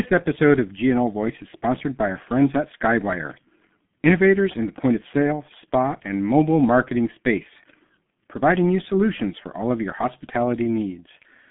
This episode of GNO Voice is sponsored by our friends at Skywire, innovators in the point of sale, spa, and mobile marketing space, providing you solutions for all of your hospitality needs.